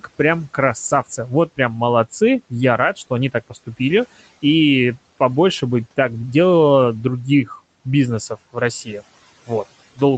прям красавцы. Вот прям молодцы, я рад, что они так поступили, и побольше бы так делало других бизнесов в России. Вот, долго